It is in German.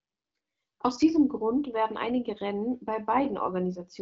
Aus diesem Grund werden einige Rennen bei beiden Organisationen